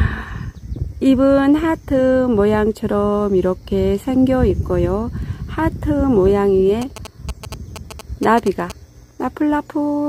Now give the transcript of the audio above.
입은 하트 모양처럼 이렇게 생겨 있고요. 하트 모양 위에 나비가 나풀나풀